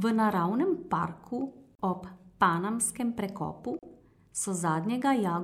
V naravnem parku ob Panamskem prekopu so zadnjega